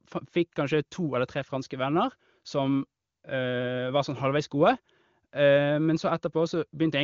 fa fikk kanskje to eller tre franske venner som var sånn halvveis gode, men så etterpå så begynte jeg